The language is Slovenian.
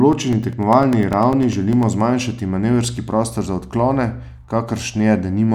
določeni tekmovalni ravni želimo zmanjšati manevrski prostor za odklone, kakršen je, denimo,